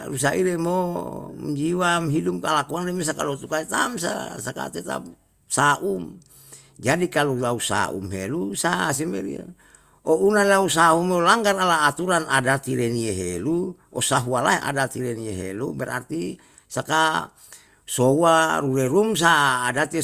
usaire mo, jiwa hidup kalakuang ne me saka lo sukai tam sa sakate tam, sa'um. Jadi kalu lau sa'um helu, sa'a seme riyo, ouna lau sa'a omo langgar ala aturan adati reniyehelu, osahuwae adati ni reniyehelu berarti saka souwa ruwerun sa adati